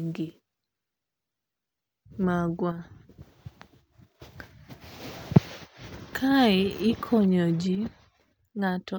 bengi magwa . Kae ikonyo ji, ng'ato